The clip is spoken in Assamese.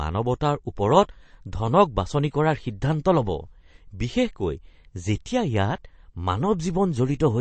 মানৱতাৰ ওপৰত ধনক বাছনি কৰাৰ সিদ্ধান্ত ল'ব, বিশেষকৈ যেতিয়া ইয়াত মানৱ জীৱন জড়িত